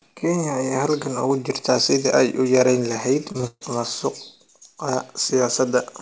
Kenya ayaa halgan ugu jirta sidii ay u yarayn lahayd musuqmaasuqa siyaasadda.